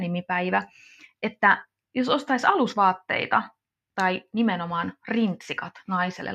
nimipäivä, että jos ostaisi alusvaatteita tai nimenomaan rintsikat naiselle